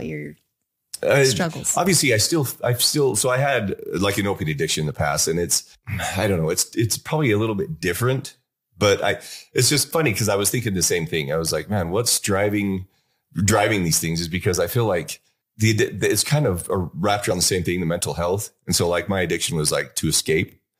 your uh, struggles? Obviously, I still, I've still, so I had like an opiate addiction in the past, and it's, I don't know, it's, it's probably a little bit different, but I, it's just funny because I was thinking the same thing. I was like, man, what's driving, driving these things is because I feel like the, the it's kind of wrapped around the same thing, the mental health, and so like my addiction was like to escape,